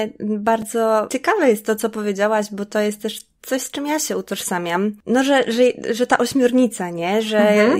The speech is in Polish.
bardzo ciekawe jest to, co powiedziałaś, bo to jest też coś, z czym ja się utożsamiam. No, że, że, że ta ośmiornica, nie? Że mhm.